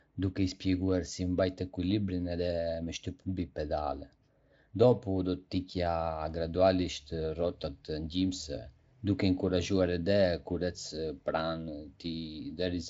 duke i shpjeguar si me mbajtë ekuilibrin edhe me shtypë mbi pedale. Dopu, do t’i hiqja gradualisht rrotat ndihmëse, duke e inkurajuar edhe duke ecë pranë tij derisa